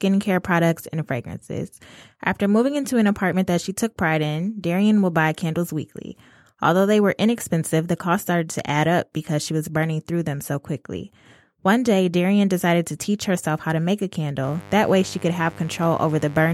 skincare products, and fragrances. After moving into an apartment that she took pride in, Darian will buy candles weekly. Although they were inexpensive, the cost started to add up because she was burning through them so quickly. One day, Darian decided to teach herself how to make a candle. That way she could have control over the burn